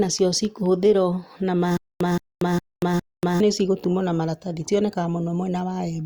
nacio cikuhũthĩrwo nĩ cigũtumwo na maratathi. Cionekaga mũno mwena wa